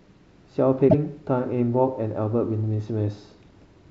Seow Peck Leng Tan Eng Bock and Albert Winsemius